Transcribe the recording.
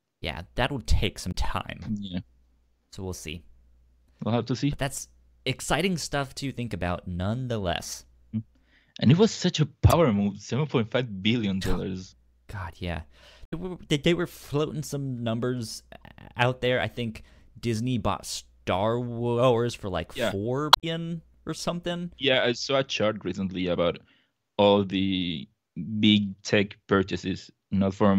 Yeah, that will take some time. Yeah. So we'll see. We'll have to see. But that's exciting stuff to think about nonetheless. Mm-hmm. And it was such a power move, seven point five billion dollars. God, yeah, were they, they were floating some numbers out there. I think Disney bought Star Wars for like yeah. four billion or something. Yeah, I saw a chart recently about all the big tech purchases, not from